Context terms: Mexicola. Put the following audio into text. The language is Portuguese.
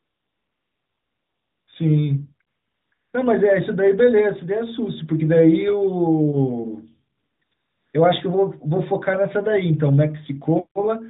Sim. Não, mas é isso daí, beleza, isso daí é susto, porque daí o. Eu acho que eu vou, vou focar nessa daí, então. Mexicola,